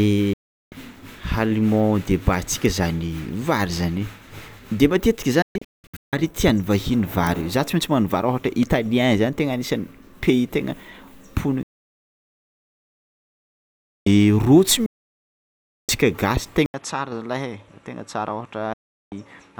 aliment de base-ntsika zany vary zany de matetiky zany vary tian'ny vahiny vary i, za tsy maintsy magnano vary ôhatra hoe italien zany tegna agnisan'ny pays tegna mponin- de rô tsy rôntsika gasy tegna tsara zalahy ai tegna tsara ôhatra regny